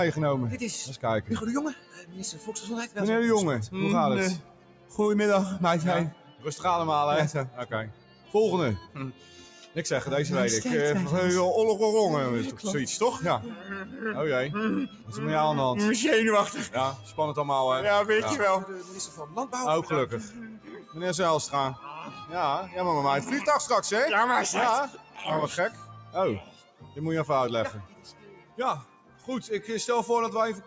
meegenomen? Dit is... Eens kijken. Hugo de Jonge, eh, minister Volksgezondheid. Welzijn. Meneer de jongen, hoe mm, gaat het? Eh, goedemiddag, meisje. Ja. Rustig allemaal, hè? Oké. Volgende. Hm. Niks zeggen, deze weet ik. Ollogorong, zoiets toch? Ja. Oké. Oh okay. Wat is er met jou aan de hand? Zenuwachtig. Ja, spannend allemaal hè. Ja, weet je wel. De minister van Landbouw. oh, gelukkig. Meneer Zijlstra. Ja, ja maar maar het vliegtuig straks hè? Ja, maar straks. Ja. Oh, wat gek. Oh, dit moet je even uitleggen. Ja, Goed, ik eh, stel voor dat wij even een